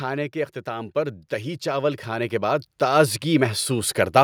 کھانے کے اختتام پر دہی چاول کھانے کے بعد تازگی محسوس کرتا